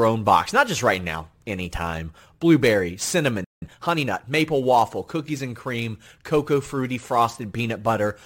own box. Not just right now, anytime. Blueberry, cinnamon, honey nut, maple waffle, cookies and cream, cocoa fruity frosted peanut butter,